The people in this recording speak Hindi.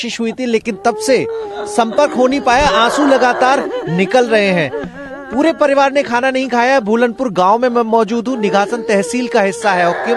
कोशिश हुई थी लेकिन तब से संपर्क हो नहीं पाया आंसू लगातार निकल रहे हैं पूरे परिवार ने खाना नहीं खाया है भूलनपुर गांव में मैं मौजूद हूँ निघासन तहसील का हिस्सा है और केवल